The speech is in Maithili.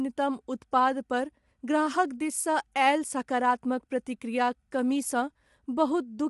नवीनतम उत्पाद पर ग्राहक दिससँ आयल सकारात्मक प्रतिक्रियाक कमीसँ बहुत